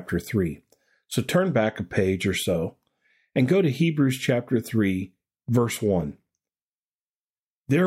3. So turn back a page or so and go to Hebrews chapter 3, verse 1. There